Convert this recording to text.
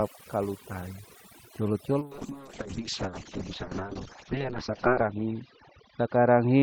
kalu tahi colo colo tai bisa, tai bisa ana anu riya nasakarang ni, sakarang